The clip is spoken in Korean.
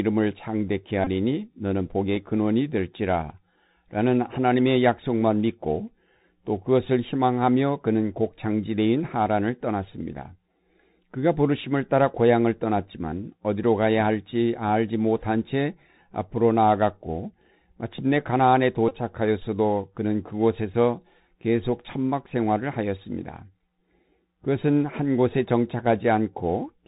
이름을 창대케 하리니 너는 복의 근원이 될지라 라는 하나님의 약속만 믿고 또 그것을 희망하며 그는 곡창지대인 하란을 떠났습니다. 그가 부르심을 따라 고향을 떠났지만 어디로 가야 할지 알지 못한 채 앞으로 나아갔고 마침내 가나안에 도착하였어도 그는 그곳에서 계속 천막 생활을 하였습니다. 그것은 한 곳에 정착하지 않고